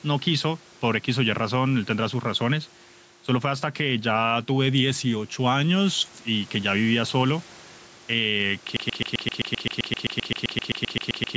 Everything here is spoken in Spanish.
no quiso, por X o Y razón, él tendrá sus razones. Solo fue hasta que ya tuve 18 años y que ya vivía solo eh, que y